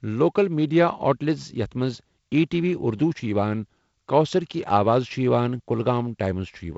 Local media اولیٹزس یتھ منٛز ای ٹی وی اُردو چھُ یِوان کوثر کی آواز چھُ یِوان کُلگام ٹایمٕز چھُ یِوان۔